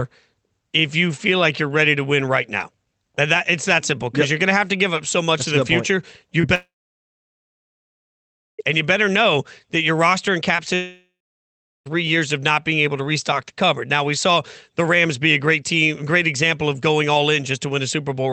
if you feel like you're ready to win right now. That, that it's that simple because yep. you're going to have to give up so much That's the future. Point. You better and you better know that your roster and cap three years of not being able to restock the cupboard. Now we saw the Rams be a great team, great example of going all in just to win a Super Bowl